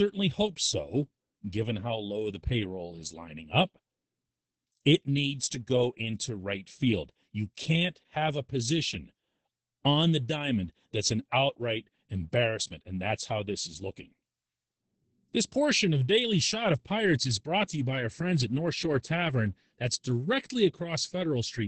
certainly hope so, given how low the payroll is lining up, it needs to go into right field. You can't have a position on the diamond that's an outright embarrassment, and that's how this is looking. This portion of Daily Shot of Pirates is brought to you by our friends at North Shore Tavern, that's directly across Federal Street